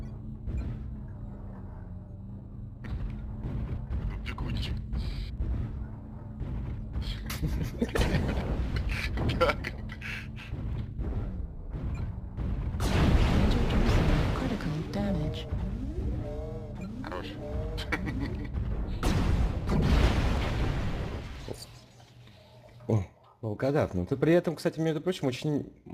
Так. Волкодав, ну ты при этом, кстати, между прочим, очень